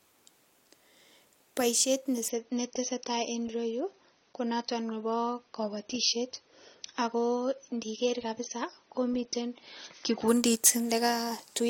Boishet missing' netesee taa en ireyu konoton nebo kobotishet, ako indiker kabisa komiten kikundit nekotuyo